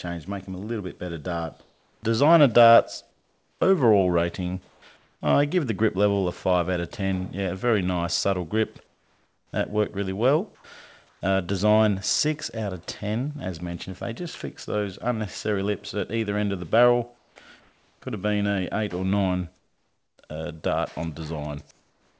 change, make them a little bit better dart. Designa darts, overall rating, I uh, give the grip level a 5 out of 10. Yeah, very nice, subtle grip. That worked really well. Uh, design 6 out of 10, as mentioned. If they just fix those unnecessary lips at either end of the barrel, could have been a 8 or 9 dart on design.